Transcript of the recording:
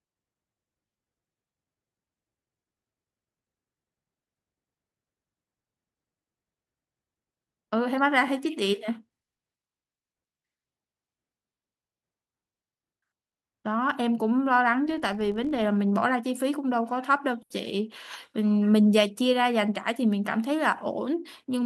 ừ em nói ra thấy chứ đó em cũng lo lắng chứ tại vì vấn đề là mình bỏ ra chi phí cũng đâu có thấp đâu chị mình mình dành chia ra dành trải thì mình cảm thấy là ổn nhưng